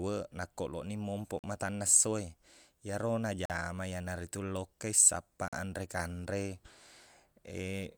reqweq nakko loqni mompeq matanna esso e iyero najama iyana ritu lokka i sappaq anre-kanre